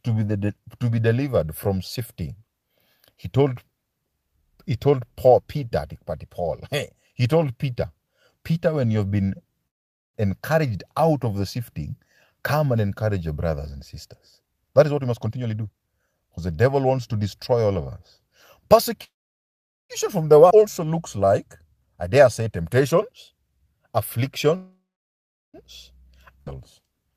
to be, de- to be delivered from sifting, he told, he told Paul, Peter, Paul, he told Peter, Peter, when you've been encouraged out of the sifting, come and encourage your brothers and sisters. That is what we must continually do. Because the devil wants to destroy all of us. Persecution from the world also looks like, I dare say, temptations, afflictions, trials.